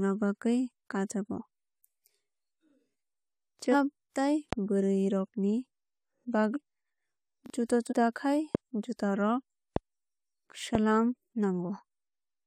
bagwui kanjago. Chwla tai bwbrwui rok ni bagwui juda juda khai juta rok swlam nango.